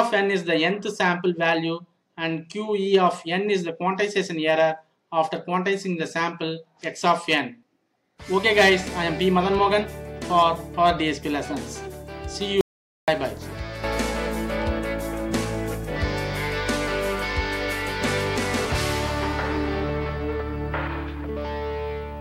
of n is the nth sample value and QE of n is the quantization error after quantizing the sample X of n. Okay guys, I am P. Madhan Mohan for Power DSP lessons. See you. Bye bye.